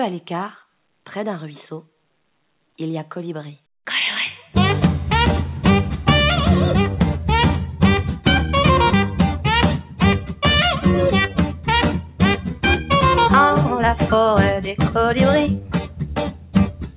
à l'écart, près d'un ruisseau, il y a Colibri. Dans la forêt des colibris,